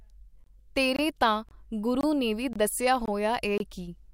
ਤੇਰੇ ਤਾਂ ਗੁਰੂ ਨੇ ਵੀ ਦੱਸਿਆ ਹੋਇਆ ਏ ਕੀ.